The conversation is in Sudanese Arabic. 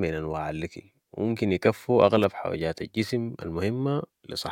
من انواع الاكل و ممكن يكفو اغلب حوجات الجسم المهمة لصحة